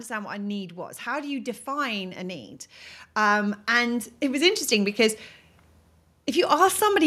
understand what a need was. How do you define a need? Um, and it was interesting because if you ask somebody